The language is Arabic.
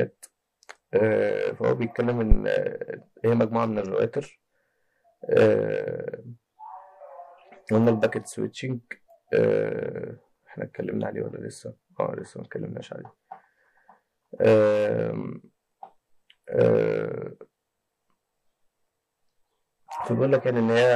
آه، فهو بيتكلم ان آه، هي مجموعة من الرواتر قلنا آه، الباكت سويتشنج احنا اتكلمنا عليه ولا لسه؟ اه لسه ما اتكلمناش عليه فبقول آه، لك يعني ان هي